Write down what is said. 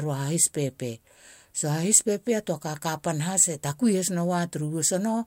rua hahis pepe. so hahis tua ka. ka pan hase takui ha nua tara wisono